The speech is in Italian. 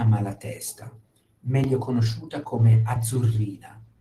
Malatesta, meglio conosciuta come Azzurrina.